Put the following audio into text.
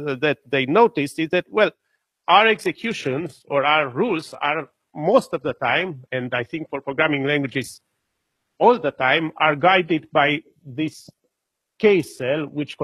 that they noticed is that, well, our executions or our rules are most of the time, and I think for programming languages all the time, are guided by this K cell, which